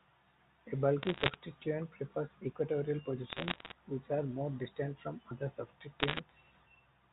A bulky substituent prefers equatorial positions, which are more distant from other substituents.